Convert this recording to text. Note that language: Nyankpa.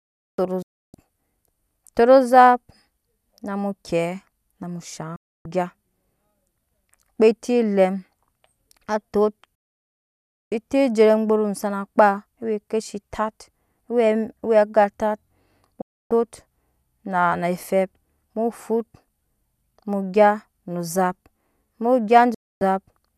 tat ozap tot ozap namu kiɛ na mu shaŋ gya kpe eti lɛm atot eti-eti ejei gburunum ke shi tat eti eti ejei gburunum kke shi tat wɛwɛ aga tat mu tot naa naa efep mu fut mu gya no ozap mu gya ozop